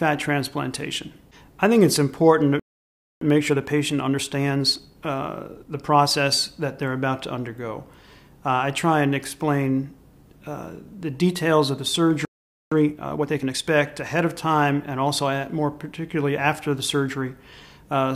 fat transplantation. I think it's important to make sure the patient understands uh, the process that they're about to undergo. Uh, I try and explain uh, the details of the surgery, uh, what they can expect ahead of time, and also at, more particularly after the surgery, uh,